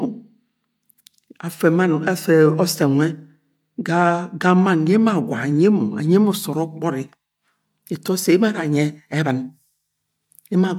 afe osse nwe ga mann ye emo agwa anyi emo anyi emo sood okpori eto osse ye emo ara anyi ebin emo